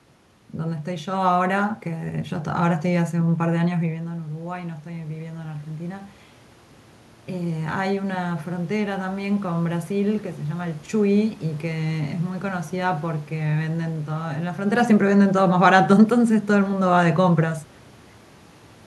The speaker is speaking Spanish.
donde estoy yo ahora, que yo hasta- ahora estoy hace un par de años viviendo en Uruguay, no estoy viviendo en Argentina, eh, hay una frontera también con Brasil que se llama el Chuy y que es muy conocida porque venden todo, en la frontera siempre venden todo más barato, entonces todo el mundo va de compras.